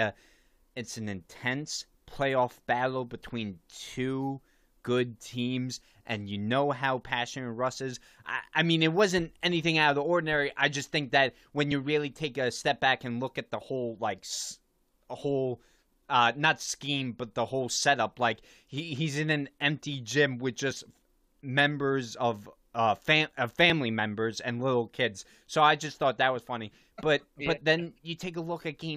a, it's an intense playoff battle between two good teams, and you know how passionate Russ is. I, I, mean, it wasn't anything out of the ordinary. I just think that when you really take a step back and look at the whole, like, a whole. Uh, not scheme, but the whole setup. Like he, he's in an empty gym with just members of uh, fam- of family members and little kids. So I just thought that was funny. But yeah. but then you take a look at game